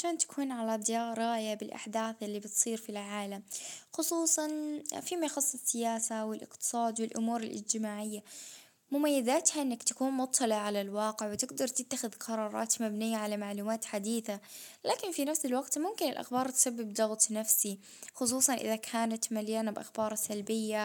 شنو جاعد يصير في العالم أما كثرة الأخبار السلبية تجدر يعني تسبب لك